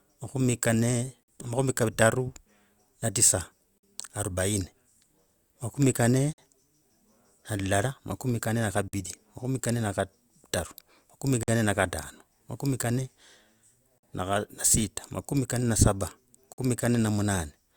makhumi kataru na tisa, arubaine, makhumi kanne na lulala, makhumi kanne na kaviri, makhumi kanne na kataru, makhumi kanne na kane, makhumi kanne na katano, makhumi kanne na sita, makhumi kanne na saba, makhumi kanne na munane,